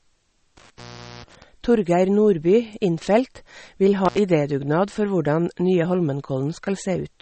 Torgeir Nordby, innfelt, vil ha idédugnad for hvordan nye Holmenkollen skal se ut.